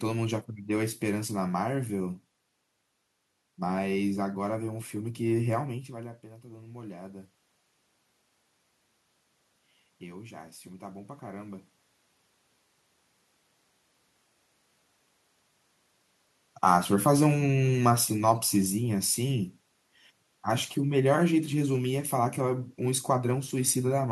todo mundo já perdeu a esperança na Marvel. Mas agora vem um filme que realmente vale a pena estar dando uma olhada. Eu já, esse filme tá bom pra caramba. Ah, se for fazer um- uma sinopsezinha assim, acho que o melhor jeito de resumir é falar que é um esquadrão suicida da